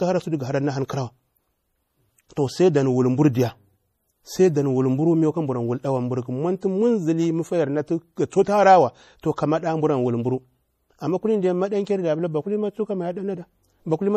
sutu ga hara a bohili wa ƙarahea sai dan wul mburu diya sai dan wul mburu wami ka mbur walɗa wa diya, mbur ka mauntu munzɗa ka maɗa mbur wul mbur wami ka mbur waɗa wa wala kulini maɗanƙar bakulini da pila ka maya nalada ko